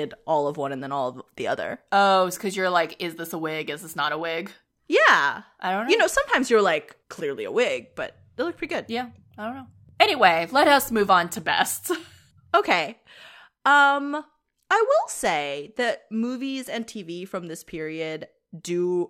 did all of one and then all of the other. Oh, it's because you're like, is this a wig? Is this not a wig? Yeah. I don't know. You know, sometimes you're like clearly a wig, but they look pretty good. Yeah. I don't know. Anyway, let us move on to best. okay. Um I will say that movies and TV from this period do